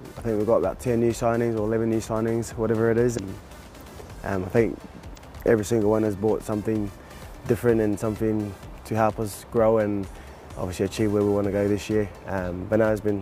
I think we've got about 10 new signings or 11 new signings, whatever it is. Um, um, I think every single one has brought something different and something to help us grow and obviously achieve where we want to go this year. Um, but now it's been,